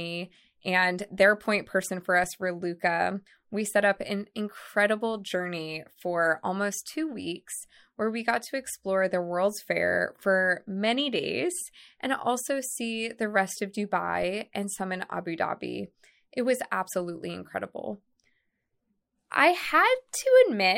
and their point person for us, Reluca, we set up an incredible journey for almost two weeks where we got to explore the World's Fair for many days and also see the rest of Dubai and some in Abu Dhabi. It was absolutely incredible. I had to admit,